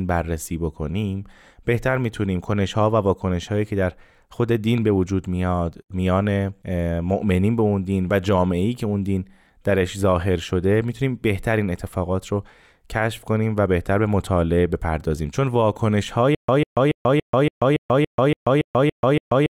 بررسی بکنیم بهتر میتونیم کنش ها و واکنش هایی که در خود دین به وجود میاد میان مؤمنین به اون دین و جامعه که اون دین درش ظاهر شده میتونیم بهترین اتفاقات رو کشف کنیم و بهتر به مطالعه بپردازیم چون واکنش های